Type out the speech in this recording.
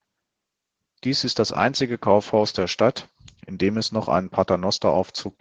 Dies ist das einzige Kaufhaus der Stadt, in dem es noch einen Paternosteraufzug